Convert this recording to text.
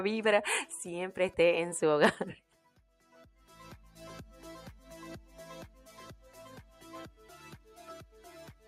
vibra siempre esté en su hogar.